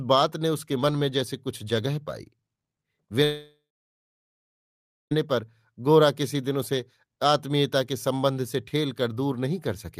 बात ने उसके मन में जैसे कुछ जगह पाई विनय जाने पर गोरा किसी दिन उसे आत्मीयता के संबंध से ठेल कर दूर नहीं कर सकेगा